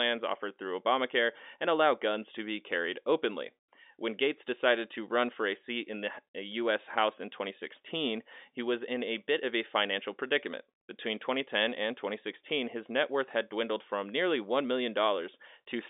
plans offered through Obamacare, and allow guns to be carried openly. When Gaetz decided to run for a seat in the U.S. House in 2016, he was in a bit of a financial predicament. Between 2010 and 2016, his net worth had dwindled from nearly $1 million to